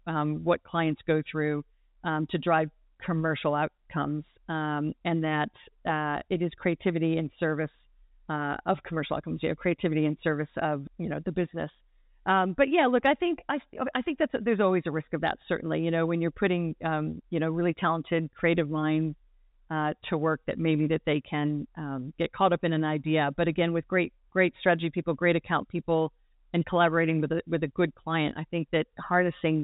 um, what clients go through um, to drive commercial outcomes um, and that uh, it is creativity and service uh, of commercial outcomes, you know, creativity and service of, you know, the business. Um, but yeah, look, I think I, I think that's there's always a risk of that. Certainly, you know, when you're putting um, you know really talented creative minds uh, to work, that maybe that they can um, get caught up in an idea. But again, with great great strategy people, great account people, and collaborating with a, with a good client, I think that harnessing